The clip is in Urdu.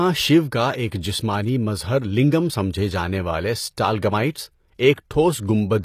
شیو کا ایک جسمانی مظہر لنگم سمجھے جانے والے سٹالگمائٹس، ایک ٹھوس گنبد